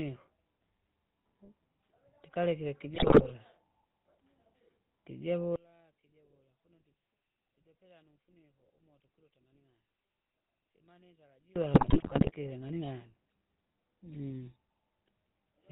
ndikalekele kijevula, kijevula kijevula kuno ndip- ndipepela numfuniko umoto kuluto ng'aning'ani imaana inzala jivava nukandikile ng'aning'ani,